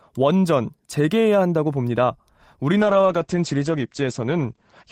원전 재개해야 한다고 봅니다. 우리나라와 같은 지리적 입지에서는